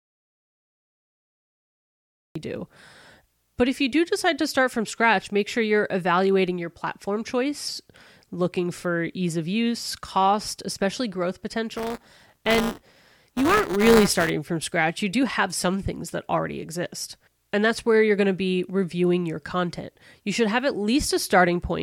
redo. But if you do decide to start from scratch, make sure you're evaluating your platform choice, looking for ease of use, cost, especially growth potential, and you aren't really starting from scratch. You do have some things that already exist. And that's where you're going to be reviewing your content. You should have at least a starting point,